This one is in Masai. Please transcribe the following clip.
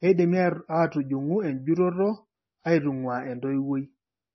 Keidimi aatujung'u enjutoto aitung'uaa entoiwuoi.